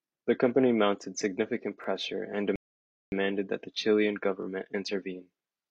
The company mounted significant pressure and demanded that the Chilean government intervene.